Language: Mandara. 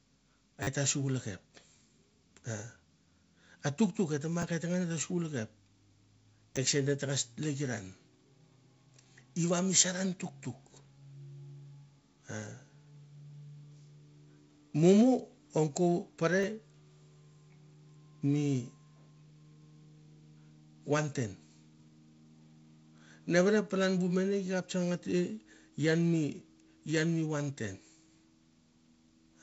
etas kulakep a tuktuk ete market ngan iwa misaran tuktuk a mumu angku pere mi wante nevere ian mi ian mi wanten